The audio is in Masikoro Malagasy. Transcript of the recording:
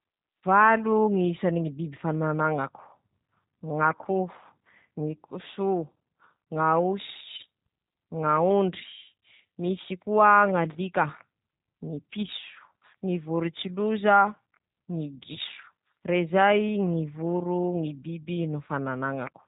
Zaho aloha tsy mpisakafo añatiny hôtely, sady mbo tsy nisakafo tañatiny hôtely ndra indraiky, ka tsy misy ñy azoko volañe aminy ñy fisakafoanako aminy ñy hôtely.